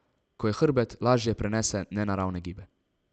ko je hrbet, lažje prenese nenaravne gibe.